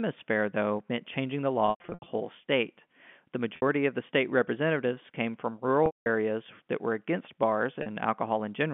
HemisFair, though, meant changing the law for the whole state. The majority of the state representatives came from rural areas that were against bars and alcohol in